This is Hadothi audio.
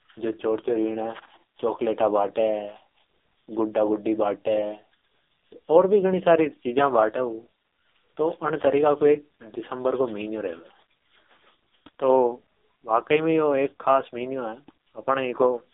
गुड्डा गुड्डी बाटे चोकलेटा बाटे। तो अन तरीका को यो एक खास मिन्यो है अप ण है इको